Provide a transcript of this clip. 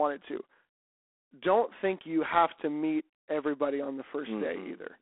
wanted to. Don't think you have to meet everybody on the 1st mm-hmm. day either.